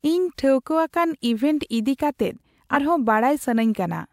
ᱤᱧ ᱴᱷᱟᱹᱣᱠᱟᱹ ᱟᱠᱟᱱ ᱤᱣᱷᱮᱱ ᱤᱫᱤ ᱠᱟᱛᱮᱜ ᱟᱨ ᱦᱚ ᱵᱟᱰᱟᱭ ᱥᱟᱱᱟᱧ ᱠᱟᱱᱟ